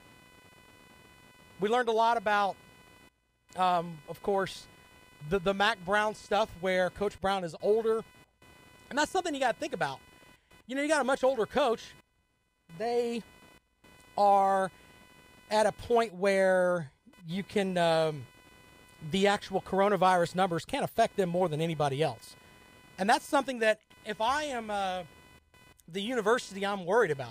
We learned a lot about, um, of course, the the Mack Brown stuff, where Coach Brown is older, and that's something you got to think about you know, you got a much older coach. They are at a point where you can, um, the actual coronavirus numbers can't affect them more than anybody else. And that's something that if I am uh, the university, I'm worried about.